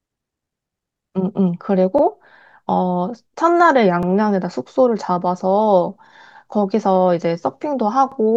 음, 음. 그리고 어 첫날에 양양에다 숙소를 잡아서 거기서 이제 서핑도 하고